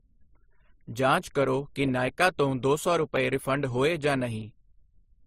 ਜਾਂਚ ਕਰੋ ਕਿ ਨਾਇਕਾ ਤੋਂ ਦੋ ਸੌ ਰੁਪਏ ਰਿਫੰਡ ਹੋਏ ਜਾਂ ਨਹੀਂ।